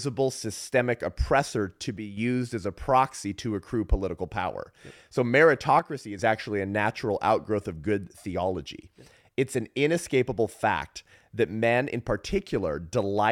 systemic oppressor to be used as a proxy to accrue political power. Yeah. So meritocracy is actually a natural outgrowth of good theology. Yeah. It's an inescapable fact that men in particular delight